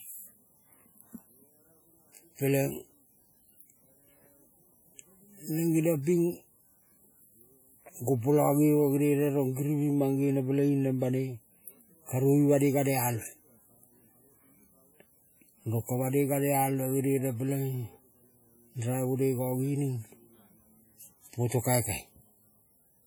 peleng neng geniong ping gompola gemo genene rong giriving, mang gene pele ing neng banoi karovu banoi gane alve. Rong ka banoi gane alve genene peleing raivonoi ngangining poto, kaikai